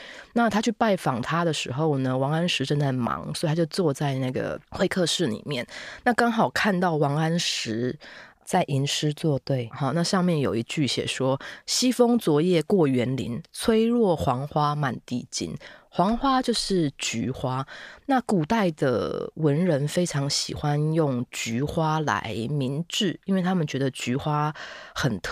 那他去拜访他的时，然后呢？王安石正在忙，所以他就坐在那个会客室里面。那刚好看到王安石在吟诗作对。好，那上面有一句写说：“西风昨夜过园林，吹落黄花满地金。”黄花就是菊花，那古代的文人非常喜欢用菊花来明志，因为他们觉得菊花很